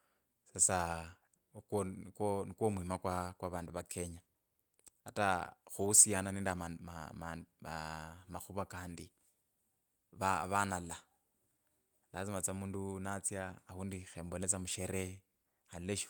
sasa okwo nikwo nikeo mwima kwa kwa avandu va kenya. Ata khuhusiana nande ama ma ma. makhuva kandy, va. Va nala. Lazima tsa omundu natsya aundi khembole tsa musherehe alole